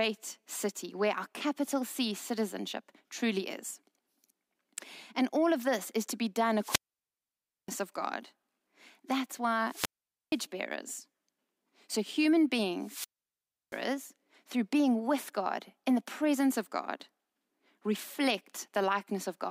great city where our capital C citizenship truly is. And all of this is to be done of God. That's why image bearers. So, human beings bearers, through being with God, in the presence of God, reflect the likeness of